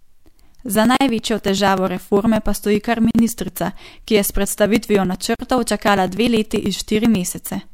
Za največjo težavo reforme pa stoji kar ministrica, ki je s predstavitvijo načrtov čakala dve leti in štiri mesece.